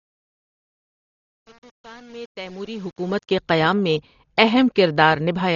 اس طرح اس نے ہندوستان میں تیموری حکومت کے قیام میں اہم کردار نبھایا